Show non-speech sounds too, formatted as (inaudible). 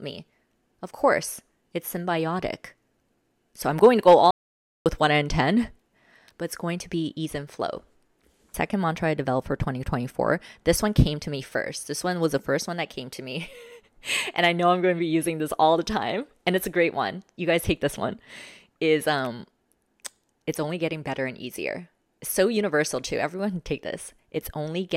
me. Of course, it's symbiotic. So I'm going to go all with one and ten, but it's going to be ease and flow. Second mantra I developed for 2024. This one came to me first. This one was the first one that came to me. (laughs) (laughs) and I know I'm going to be using this all the time, and it's a great one. You guys take this one. Is um, it's only getting better and easier. So universal too. Everyone take this. It's only